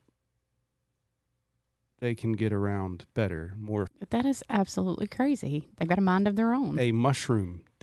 they can get around better, more That is absolutely crazy. They've got a mind of their own. A mushroom